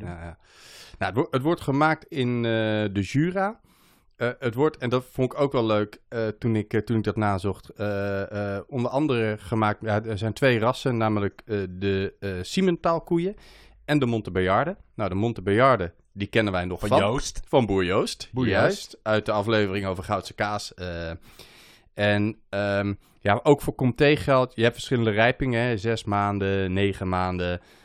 ja, nou, het, het, wordt gemaakt in de Jura. het wordt, en dat vond ik ook wel leuk toen, ik, toen ik dat nazocht, onder andere gemaakt, er zijn twee rassen, namelijk de Simenthal koeien en de Montebearde. Nou, de Montebearde die kennen wij nog van, Joost. Van Boer Joost. juist. Uit de aflevering over Goudse kaas. Eh. en ehm, ja, ook voor Comté geldt, je hebt verschillende rijpingen. Hè? Zes maanden, negen maanden.